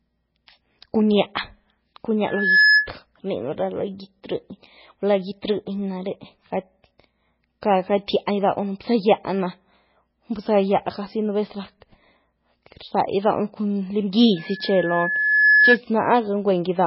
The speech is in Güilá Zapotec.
cunya, cunya lo gyth rninu ra lo gity rëny, gula gity rëny nare’ gaty gyah gydawnu, bza gyá na, bza gyá gazy nu’ vez rac, ray gydawnu cun lim gy zy che lony, chi naaga ni gwen